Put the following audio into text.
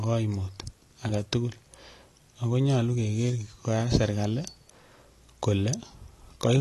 kaimut age tugul. Ako nyalu keker kora serkali kole kaikachi